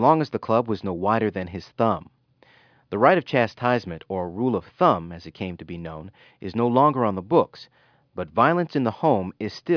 long as the club was no wider than his thumb. The right of chastisement, or rule of thumb as it came to be known, is no longer on the books, but violence in the home is still